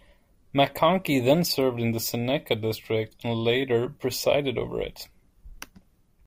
McConkie then served in the Seneca District and later presided over it.